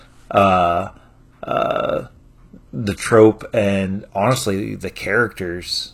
uh, uh, the trope and honestly the characters.